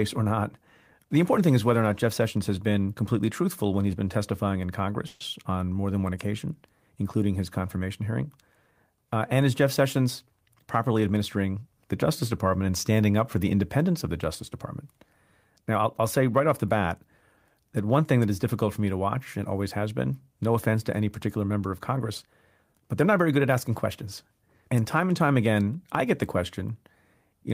or not. The important thing is whether or not Jeff Sessions has been completely truthful when he's been testifying in Congress on more than one occasion, including his confirmation hearing. Uh, and is Jeff Sessions properly administering the Justice Department and standing up for the independence of the Justice Department? Now, I'll, I'll say right off the bat that one thing that is difficult for me to watch and always has been, no offense to any particular member of Congress, but they're not very good at asking questions. And time and time again, I get the question, you